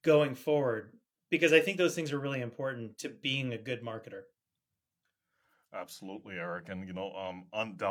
going forward, because I think those things are really important to being a good marketer. Absolutely, Eric, and you know, um,